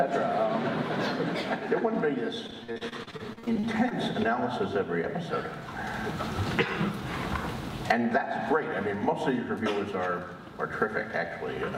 etc. Um, there wouldn't be this this intense analysis every episode, and that's great. I mean, most of these reviewers are are terrific, actually,